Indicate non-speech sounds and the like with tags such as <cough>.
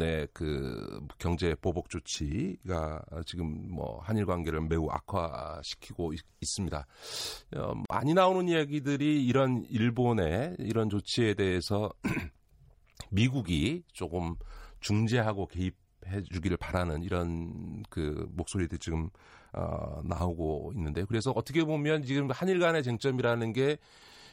그 경제 보복 조치가 지금 뭐 한일 관계를 매우 악화시키고 있, 습니다 어, 많이 나오는 이야기들이 이런 일본의 이런 조치에 대해서 <clears throat> 미국이 조금 중재하고 개입 해주기를 바라는 이런 그 목소리들이 지금 어, 나오고 있는데 그래서 어떻게 보면 지금 한일 간의 쟁점이라는 게